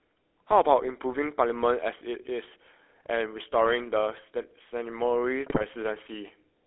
how about improving Parliament as it is and restoring the presidency